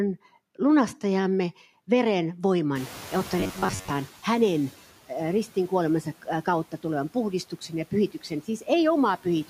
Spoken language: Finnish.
lunastajamme veren voiman ja ottaneet vastaan hänen äh, ristin kuolemansa äh, kautta tulevan puhdistuksen ja pyhityksen. Siis ei omaa pyhitystä,